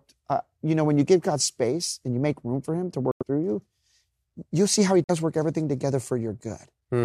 Uh, you know, when you give God space and you make room for Him to work through you, you'll see how He does work everything together for your good. Hmm.